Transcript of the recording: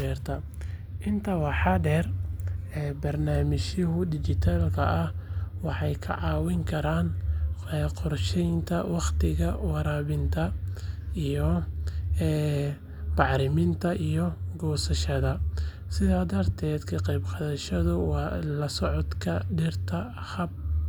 beerta. Intaa waxaa dheer, barnaamijyada digital-ka ah waxay kaa caawin karaan qorsheynta wakhtiyada waraabinta, bacriminta iyo goosashada. Sidaas darteed, ka qeyb qaadashada la socodka dhirta hab.